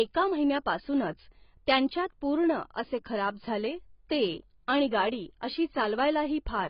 एका महिन्यापासूनच त्यांच्यात पूर्ण असे खराब झाले ते आणि गाडी अशी चालवायलाही फार